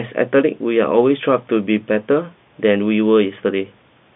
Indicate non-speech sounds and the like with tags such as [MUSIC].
as athlete we are always [UNINTELLIGIBLE] to be better than we were yesterday